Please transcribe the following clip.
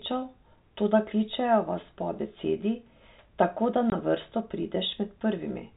toda kličejo vas po abecedi, tako da na vrsto prideš med prvimi.